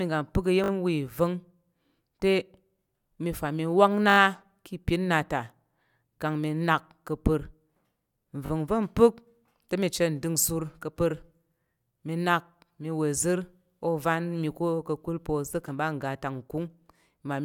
mi gang pək iyem wa ivang te mi fa mi wong na ka̱ pin na ta kang mi nak ke pər nvangve npək te mi cher nding sur ke pər mi nak mi wa ser ovan mi ko kakul pe oza̱ ka̱ ɓa ga a tak nkung mmi